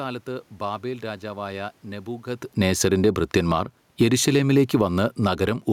കാലത്ത് ബാബേൽ രാജാവായ നെബൂഖദ് നേസരിൻ്റെ ഭൃത്യന്മാർ യെരുശലേമിലേക്ക് വന്ന് നഗരം